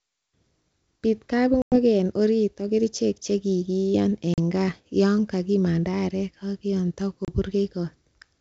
Biit kap ingogen orit, ak kerichek che kikiyaan en gaa yon kokimanda aarek ak yon tokopurgei got.